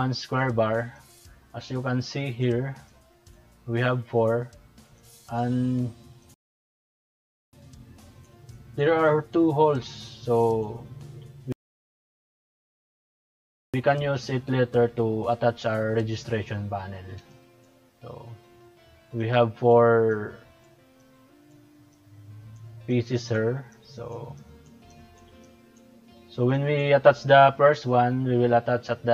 1 square bar as you can see here we have four and there are two holes so we can use it later to attach our registration panel so we have four pieces here so so when we attach the first one, we will attach at